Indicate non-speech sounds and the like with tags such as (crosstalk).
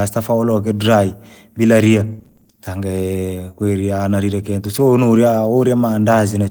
sasita faauloke, (unintelligible) bila ria, tanga (hesitation) kweri (hesitation) norire kentu sonaria hoo maandazi